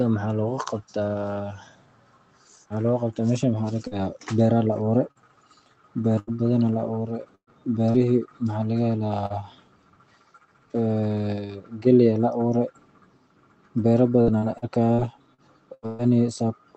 waxaa loo qabtaa meeshan waxaa arkaaya beera ayaa la abuure galeey ayaa la abuure beera badan ayaan arki haaya